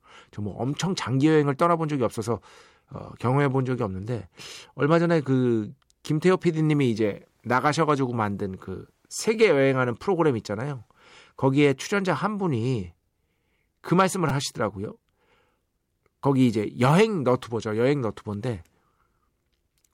저 뭐 엄청 장기 여행을 떠나본 적이 없어서 어, 경험해 본 적이 없는데 얼마 전에 그 김태호 PD님이 이제 나가셔가지고 만든 그 세계 여행하는 프로그램 있잖아요. 거기에 출연자 한 분이 그 말씀을 하시더라고요. 거기 이제 여행 너트버죠 여행 너트버인데